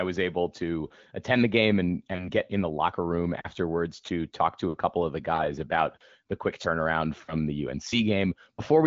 was able to attend the game and, and get in the locker room afterwards to talk to a couple of the guys about the quick turnaround from the UNC game. Before we